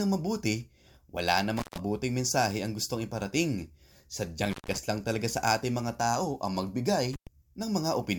mabuti, wala namang mabuting mensahe ang gustong iparating. Sadyang lang talaga sa ating mga tao ang magbigay ng mga